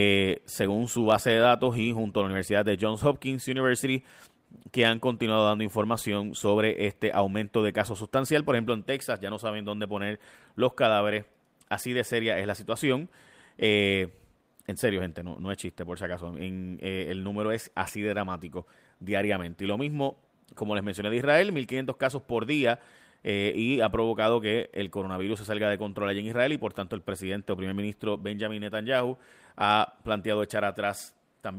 según su base de datos y junto a la Universidad de Johns Hopkins University, que han continuado dando información sobre este aumento de casos sustancial. Por ejemplo, en Texas ya no saben dónde poner los cadáveres. Así de seria es la situación. Eh, en serio, gente, no, no, es chiste por si acaso. Eh, el número es así de dramático diariamente. Y lo mismo, como les mencioné de Israel, 1.500 casos por día eh, y ha provocado que el coronavirus se salga de control allí en Israel y por tanto el presidente o primer ministro Benjamin Netanyahu ha planteado echar atrás también